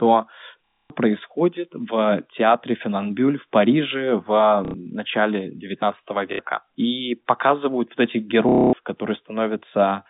что происходит в театре Финанбюль в Париже в начале 19 века. И показывают вот этих героев, которые становятся